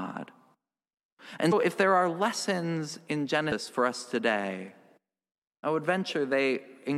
God. And if there are lessons in Genesis for us today, I would venture they